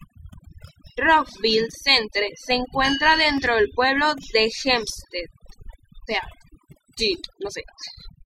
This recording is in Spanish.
Rockville Centre se encuentra dentro del pueblo de Hempstead.